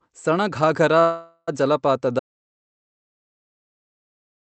ಸಣಘಾಘರಾ ಜಲಪಾತದ